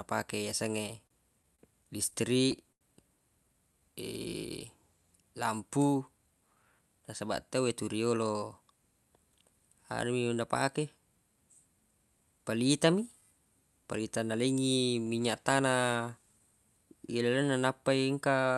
pake yasengnge listrik lampu nasabaq tawwe tu riyolo anumi na pake pelita mi pelita nalengngi minynyaq tana ilalenna nappa i engka